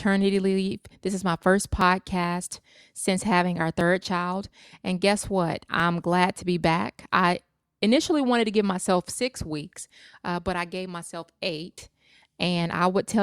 maternity leave. This is my first podcast since having our third child, and guess what? I'm glad to be back. I initially wanted to give myself six weeks, uh, but I gave myself eight. And I would tell